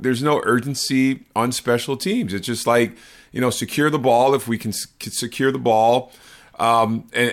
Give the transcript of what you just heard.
there's no urgency on special teams. It's just like you know secure the ball if we can, secure the ball, um, and,